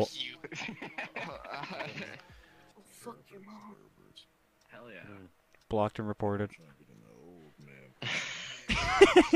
You. oh, fuck your mom. Hell yeah. Mm. Blocked and reported.